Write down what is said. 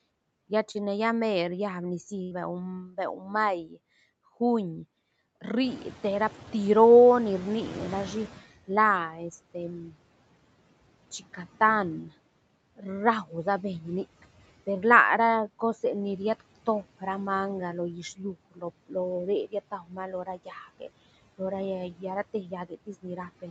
lla chine lla mer llaab nicií beu- beu may juin rri te ra pti roo ni rnirashi la este chicatán rausa beñ nic per la ra cose ni ried tod ra manga lo ghisliu lo- lo re ried taumalo lo ra llaácque lo ra lla- lla rate llaä getis ni rap beiñ ra